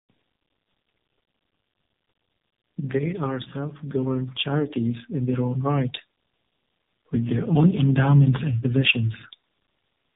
They are self-governed charities in their own right, with their own endowments and possessions.